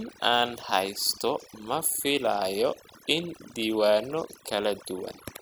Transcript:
aan haysto ma filayo in diiwaano kala duwan.